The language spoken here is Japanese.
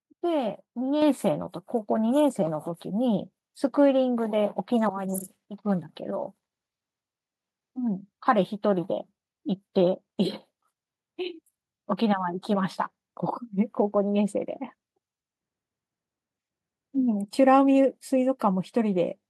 で、2年生のと、高校2年生の時に、スクーリングで沖縄に行くんだけど、うん、彼一人で行って、沖縄に来ました。高校ね、高校2年生で。うん、美ら海水族館も一人で